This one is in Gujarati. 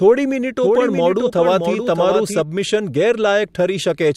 થોડી મિનિટો પણ મોડું થવાથી તમારું સબમિશન ગેરલાયક ઠરી શકે